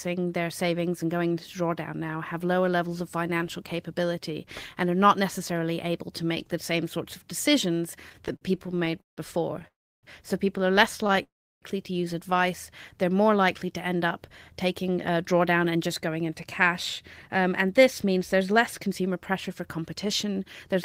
their savings and going into drawdown now have lower levels of financial capability and are not necessarily able to make the same sorts of decisions that people made before. So people are less likely to use advice. They're more likely to end up taking a drawdown and just going into cash. Um, and this means there's less consumer pressure for competition. There's